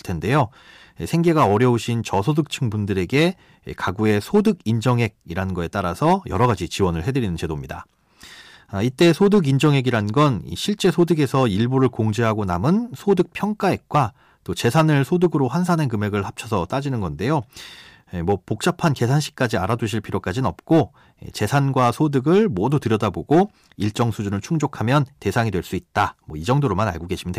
텐데요. 생계가 어려우신 저소득층 분들에게 가구의 소득 인정액이라는 거에 따라서 여러 가지 지원을 해드리는 제도입니다. 아, 이때 소득 인정액이란 건 실제 소득에서 일부를 공제하고 남은 소득 평가액과 또 재산을 소득으로 환산한 금액을 합쳐서 따지는 건데요. 예, 뭐 복잡한 계산식까지 알아두실 필요까지는 없고 예, 재산과 소득을 모두 들여다보고 일정 수준을 충족하면 대상이 될 수 있다. 뭐 이 정도로만 알고 계시면